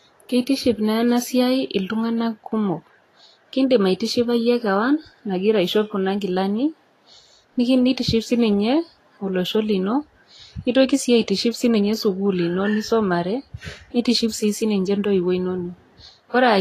Keitiship naa ena siai iltung'ana kumok, kindimaitishipa iyie kewan, nagira aishop Kuna kilani, neitiship sii ninye olosho lino, neitoki sii aitiship siininye sukuul ino nisumare, neitiship sii ninye intoiwo inono. Ore aa